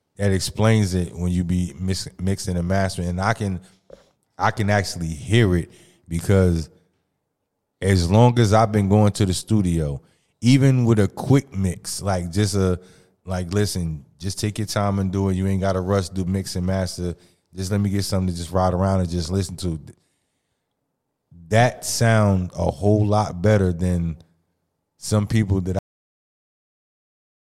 that explains it when you be mix, mixing and mastering. And I can, I can actually hear it because as long as I've been going to the studio, even with a quick mix, like just a like, listen, just take your time and do it. You ain't got to rush. Do mix and master. Just let me get something to just ride around and just listen to. That sound a whole lot better than some people that